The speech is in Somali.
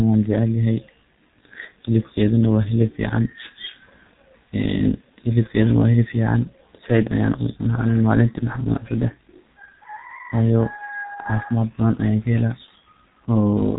wan jecelyahay, hilibkeeda na wa hilib fican een, zaaid ayan u cunaa malinti waxan cunaa sedax wayo caafimad badan ayan ka helaa oo